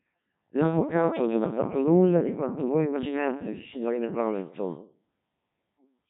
L'avvocato non ha fatto nulla di quanto voi immaginate, signorina Burlington!